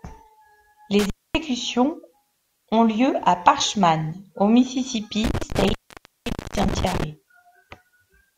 Les exécutions ont lieu à Parchman, au Mississippi